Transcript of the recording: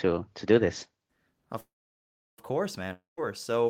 to to do this. Of course, man, course. So,